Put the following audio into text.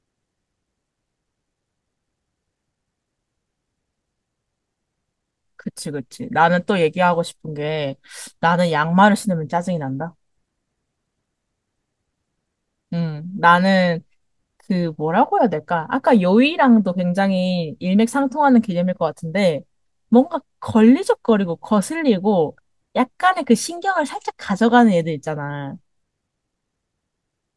그치, 그치. 나는 또 얘기하고 싶은 게 나는 양말을 신으면 짜증이 난다. 음, 나는 그 뭐라고 해야 될까? 아까 요의랑도 굉장히 일맥상통하는 개념일 것 같은데 뭔가 걸리적거리고 거슬리고 약간의 그 신경을 살짝 가져가는 애들 있잖아.